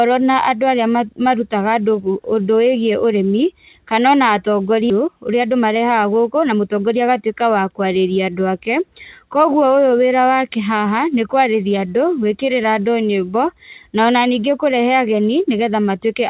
ũhoro na andũ arĩa ma marutaga andũ ũndũ wĩgiĩ ũrĩmi, kanona atongoria andũ, ũrĩa andũ marehaga gũkũ, na mũtongoria agatwĩka wa kwarĩria andũ ake, kwoguo ũyũ wĩra wake haha, nĩ kwarĩria andũ, gwĩkĩrĩra andũ nyĩmbo, nona ningĩ kũrehe ageni, nĩgetha matwĩke